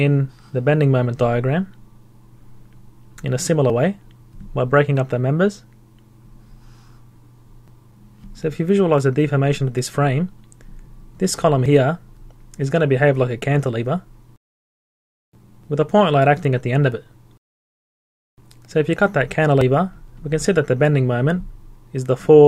in the bending moment diagram in a similar way by breaking up the members. So if you visualize the deformation of this frame, this column here is going to behave like a cantilever with a point load acting at the end of it. So if you cut that cantilever, we can see that the bending moment is the force